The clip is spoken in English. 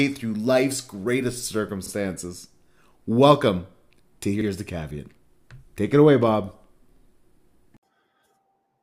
through life's greatest circumstances. Welcome to Here's the Caveat. Take it away, Bob.